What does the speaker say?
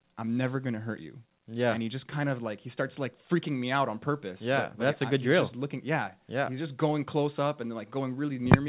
i'm never going to hurt you yeah and he just kind of like he starts like freaking me out on purpose yeah but, like, that's a good I, drill just looking yeah yeah he's just going close up and like going really near